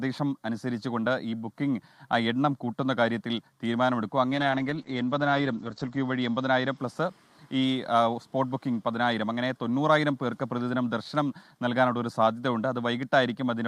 നിർദ്ദേശം അനുസരിച്ചുകൊണ്ട് ഈ ബുക്കിംഗ് എണ്ണം കൂട്ടുന്ന കാര്യത്തിൽ തീരുമാനമെടുക്കും അങ്ങനെയാണെങ്കിൽ എൺപതിനായിരം വെർച്വൽ ക്യൂ വഴി എൺപതിനായിരം പ്ലസ് ഈ സ്പോട്ട് ബുക്കിംഗ് പതിനായിരം അങ്ങനെ തൊണ്ണൂറായിരം പേർക്ക് പ്രതിദിനം ദർശനം നൽകാനുള്ള ഒരു സാധ്യതയുണ്ട് അത് വൈകിട്ടായിരിക്കും അതിനുള്ള